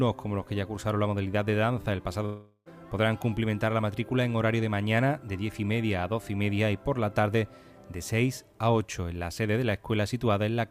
como los que ya cursaron la modalidad de danza el pasado podrán cumplimentar la matrícula en horario de mañana de 10 y media a 12 y media y por la tarde de 6 a 8 en la sede de la escuela situada en la